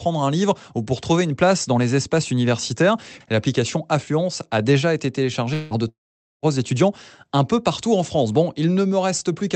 prendre un livre ou pour trouver une place dans les espaces universitaires. L'application Affluence a déjà été téléchargée de nombreux étudiants un peu partout en France. Bon, il ne me reste plus qu'à